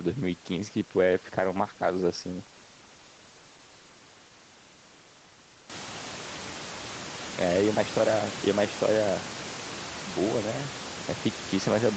2015, que pô, é, ficaram marcados assim, né? É, e é uma história, e é uma história boa, né? É fictícia, mas é